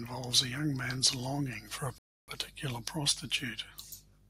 involves a young man's longing for a particular prostitute.